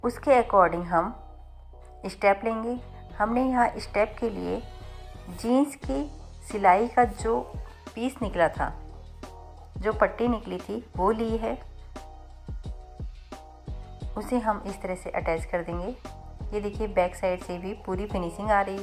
उसके अकॉर्डिंग हम स्टेप लेंगे हमने यहाँ स्टेप के लिए जीन्स की सिलाई का जो पीस निकला था जो पट्टी निकली थी वो ली है उसे हम इस तरह से अटैच कर देंगे ये देखिए बैक साइड से भी पूरी फिनिशिंग आ रही